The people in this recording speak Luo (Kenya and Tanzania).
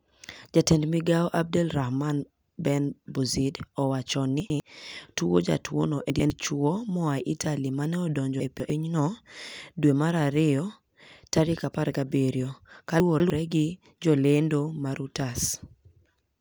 Jatend migao Abdel Rahman Ben Bouzid owachoni tuojatuono en dichwomoa Itali mane odonjo epinyno Februari 17, kaluoregi jolendo ma Reuters.